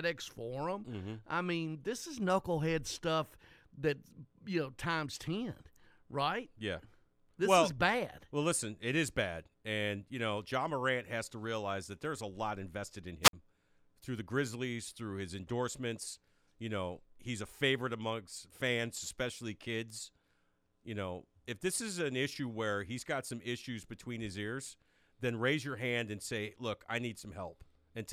FedEx Forum. Mm-hmm. I mean, this is knucklehead stuff that you know times ten, right? Yeah. This well, is bad. Well, listen, it is bad. And, you know, Ja Morant has to realize that there's a lot invested in him through the Grizzlies, through his endorsements. You know, he's a favorite amongst fans, especially kids. You know, if this is an issue where he's got some issues between his ears, then raise your hand and say, look, I need some help and